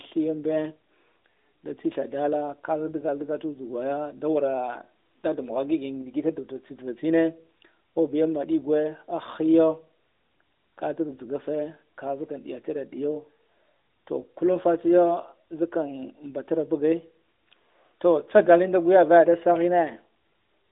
thuyambe da tsitha dada da dagal dagal tu tugwa ya da warra ndad makha ngigin digita dava chene aubiya madigwe ah gheyu ka dag thigafi ka katseg zakfe kazekan diya tara diya toh kalufasiya am mbatara gave toh tsagulinda goyave dasa inne